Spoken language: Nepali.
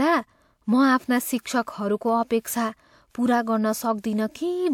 म आफ्ना शिक्षकहरूको अपेक्षा पुरा गर्न सक्दिनँ कि